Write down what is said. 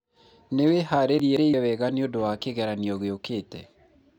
nĩwĩharĩrĩirie wega nĩũndũ wa kĩgeranio gĩũkĩte?